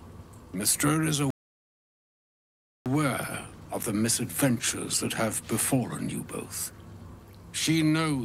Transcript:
Mistral is aware of the misadventures that have befallen you both. She knows